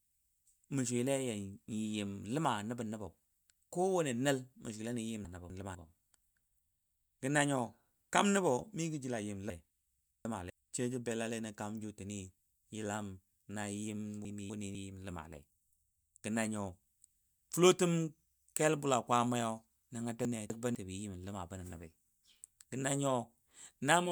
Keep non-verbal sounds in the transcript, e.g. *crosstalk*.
məsWiLe n yɨ yɨm Ləma nəbə nəbo *unintelligible* nəL mə nɨ mə swɨLe nə yɨ yɨm Ləmə nəbo *unintelligible* nəL mə swɨLen nə yɨ yɨm Ləma nənə go. Gənan yo, kaam nəbo mɨgə jəLa yɨm LəmaLe, *unintelligible* nəL mə swɨLe nəyɨ yɨm mɨgə jəLa yɨm LəmaLe, *unintelligible* Jə beLaLe nə kaam huɨnnɨ yəLam nayɨm wunɨ nɨ mɨ yɨm LəmaLe, gə nanyo, nəngə dəg bənne təbə yɨyɨm Ləma bənə nə bɨ gə nan yo na mu